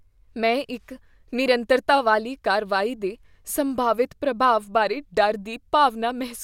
ਮੈਂ ਇੱਕ ਨਿਰੰਤਰਤਾ ਵਾਲੀ ਕਾਰਵਾਈ ਦੇ ਸੰਭਾਵਿਤ ਪ੍ਰਭਾਵ ਬਾਰੇ ਡਰ ਦੀ ਭਾਵਨਾ ਮਹਿਸੂਸ